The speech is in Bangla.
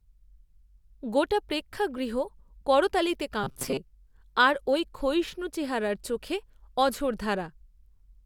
গোটা পেক্ষাগৃহ করতালিতে কাঁপছে, আর ওই ক্ষয়িষ্ণু চেহারার চোখে, অঝোরধারা